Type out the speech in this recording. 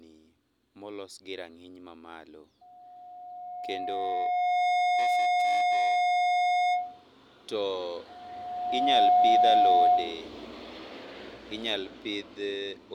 molosgi rang'iny mamalo kendo kosetigo, too inyal pidh alode, inyal pidh